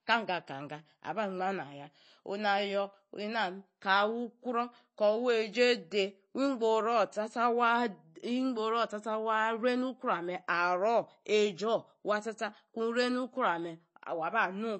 kpana kpana abangba nang ya onu nayo yoor ona ha aka wu kruor weijei dei wu ingbo ru wa cha cha wa wungbo ruo cha cha waa rei ni kruor me aroo eijoor wa chcha waa kun rei nu kruor ame awo aba kung